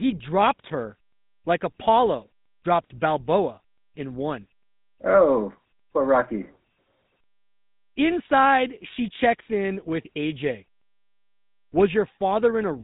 he dropped her like Apollo dropped Balboa in one. Oh, poor Rocky. Inside, she checks in with AJ. Was your father in a